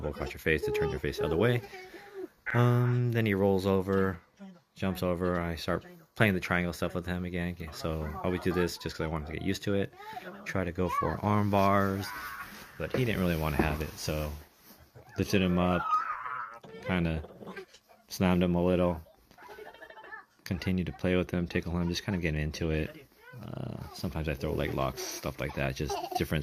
across your face to turn your face the other way. Um, then he rolls over, jumps over. I start playing the triangle stuff with him again. so I would do this just because I wanted to get used to it. Try to go for arm bars, but he didn't really want to have it. So lifted him up, kind of slammed him a little. Continue to play with him, tickle him, just kind of getting into it. Uh, sometimes I throw leg locks, stuff like that, just different